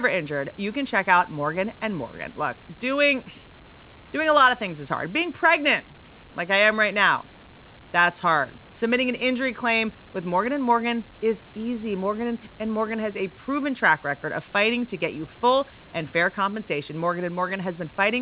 ever injured, you can check out Morgan and Morgan. Look, doing doing a lot of things is hard. Being pregnant, like I am right now, that's hard. Submitting an injury claim with Morgan and Morgan is easy. Morgan and Morgan has a proven track record of fighting to get you full and fair compensation. Morgan and Morgan has been fighting